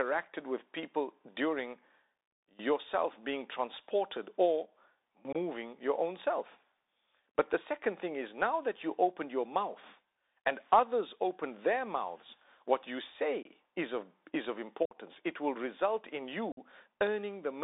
interacted with people during yourself being transported or moving your own self. But the second thing is now that you opened your mouth and others opened their mouths, what you say is of, is of importance. It will result in you earning the